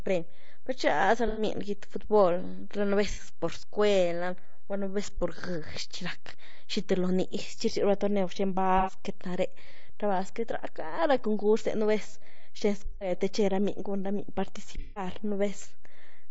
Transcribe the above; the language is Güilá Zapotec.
premy, per rchiglaza miny rghit futbol, nu’ vez pur scuel ah, nu’ vez gyzh chi rac të lonii chi rzyurava tornew zhten básquet re’, ra básquet, rac gah ra concurse, nu’ vez shten te che’ ra miny te gun ra miny particiar, nu’ vez